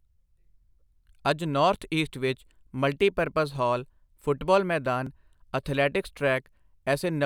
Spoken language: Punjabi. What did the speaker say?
ਅੱਜ ਨੌਰਥ ਈਸਟ ਵਿੱਚ ਮਲਟੀਪਰਪਜ਼ ਹਾਲ, ਫੁਟਬਾਲ ਮੈਦਾਨ, ਅਥਲੈਟਿਕਸ ਟ੍ਰੈਕ, ਐਸੇ